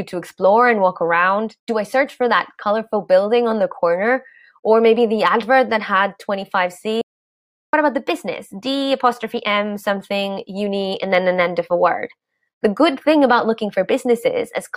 to explore and walk around. Do I search for that colorful building on the corner? Or maybe the advert that had 25C? what about the business? D apostrophe M something uni and then an end of a word. The good thing about looking for businesses as